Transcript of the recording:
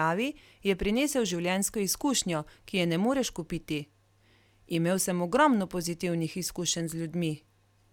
pravi, je prinesel življenjsko izkušnjo, ki je ne moreš kupiti: "Imel sem ogromno pozitivnih izkušenj z ljudmi.